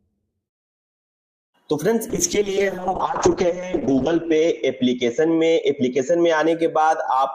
तो फ्रेंड्स इसके लिए हम आ चुके हैं गूगल पे एप्लीकेशन में एप्लीकेशन में आने के बाद आपको